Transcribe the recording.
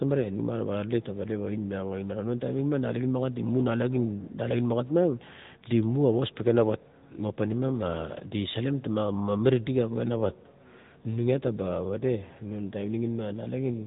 tomare nu ma ra wa alelep. Ta wade ain a ain. A lion a taim nixin a na laxan di mu a was pexin na vat. Ma opa manima di salim ka vexena vat. Inung ta ba wade, lion a taim nixim a na la xin.